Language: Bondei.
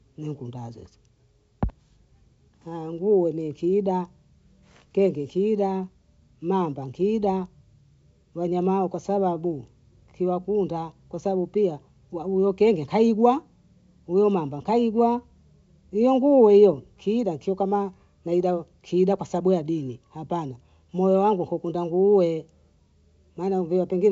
nikundazo hizo na ngue mie chida, kenge chida, mamba nkida wanyama hao kwasababu kila kunda kwa sababu pia ya uyo kenge kaigwa, uyo mamba kaigwa, uyo ngue iyo kida kiukama maidao kida kwa sabu ya dini hapana, moyo wangu hakuenda ngue wala ngue pengine